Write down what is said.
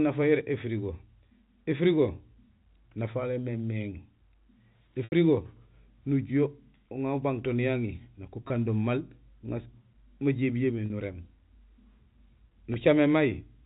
nafa yara éfirigo; ifirgo, nafahol émémééŋ; éfirgo, nujuhé uŋa ubang to niyaŋi nak ukando maal majébi jébi nuréém, nucaméén may